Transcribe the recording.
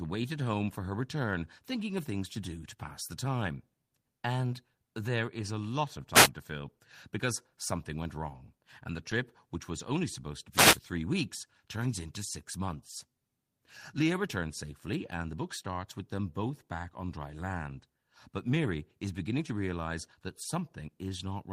to wait at home for her return, thinking of things to do to pass the time. And there is a lot of time to fill, because something went wrong, and the trip, which was only supposed to be for three weeks, turns into six months. Leah returns safely, and the book starts with them both back on dry land. But Miri is beginning to realize that something is not